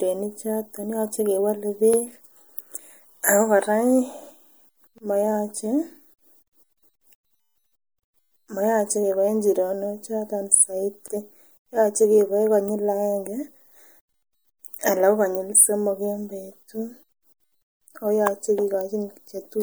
Ako kora ih moyoche kebae nchironuak choton soiti. Yoche keboe konyil aenge en betut okoyache kikoi